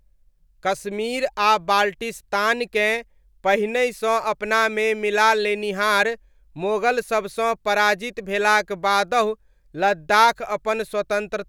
कश्मीर आ बाल्टिस्तानकेँ पहिनहिसँ अपनामे मिला लेनिहार मोगलसबसँ पराजित भेलाक बादहु लद्दाख अपन स्वतन्त्रता